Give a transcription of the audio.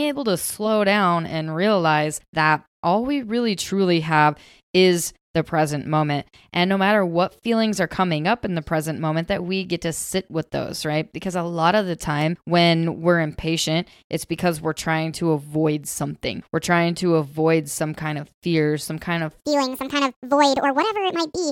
able to slow down and realize that all we really truly have is the present moment. And no matter what feelings are coming up in the present moment, that we get to sit with those, right? Because a lot of the time when we're impatient, it's because we're trying to avoid something. We're trying to avoid some kind of fear, some kind of feeling, some kind of void, or whatever it might be